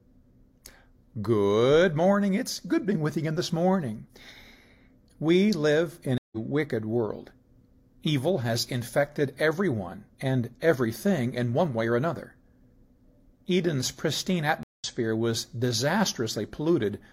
Good morning. It's good being with you again this morning. We live in wicked world. Evil has infected everyone and everything in one way or another. Eden's pristine atmosphere was disastrously polluted